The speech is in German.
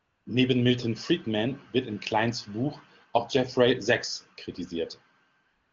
Neben Milton Friedman wird in Kleins Buch auch Jeffrey Sachs kritisiert.